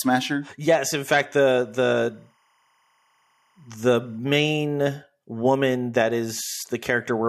Smasher? Yes, in fact the the the main woman that is the character we're